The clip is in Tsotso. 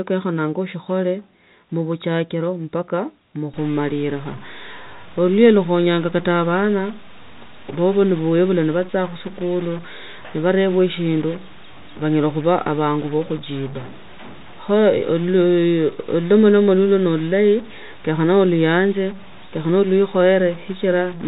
kholekha oranha ushikhole mobichiaki mpaka khumalila oluluhya lukhonya kata abana babo ba webula bachia khusikuli ni banbwa shindu banyala khubaa abanga ba kujiba kho ululomolomo luno no olulayi kenyakhana alayanze kenyakhana uliokhoene sichila